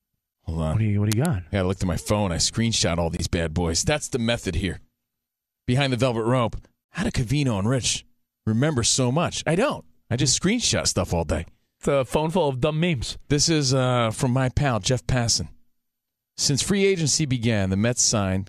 Hold on. What do you What do you got? Yeah, I looked at my phone. I screenshot all these bad boys. That's the method here. Behind the velvet rope. How do Covino and Rich remember so much? I don't. I just screenshot stuff all day. It's a phone full of dumb memes. This is uh, from my pal Jeff Passan. Since free agency began, the Mets signed